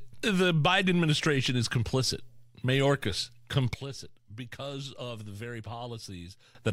the Biden administration is complicit. Mayorkas complicit because of the very policies that